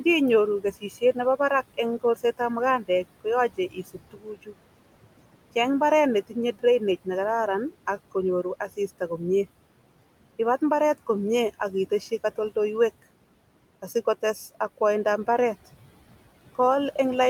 inyoru kesisiet nebo barak eng kolsetab mukandeek koyoche isub tukuchu, cheng mbaret netinye drainage nekararan ak konyoru asista komie, ibat mbaret komie ak itesyi katoldoiwek asikotes akwaindab mbaret, Kool en